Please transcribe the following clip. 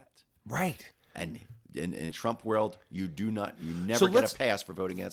that. Right. And in, in Trump world, you do not, you never so get a pass for voting